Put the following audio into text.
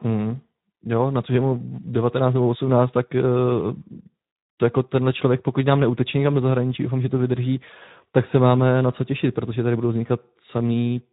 Hmm. Jo, na to, že mu 19 nebo 18, tak eh, to jako tenhle člověk, pokud nám neuteče někam do zahraničí, doufám, že to vydrží, tak se máme na co těšit, protože tady budou vznikat samý